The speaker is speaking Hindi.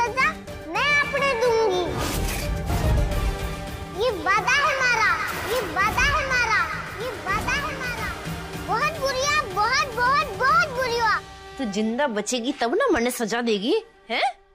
सजा मैं आपने दूंगी ये वादा है ये वादा है हमारा ये वादा है हमारा बहुत बुरी हो बहुत बहुत बहुत बुरी हो तो जिंदा बचेगी तब ना मरने सजा देगी हैं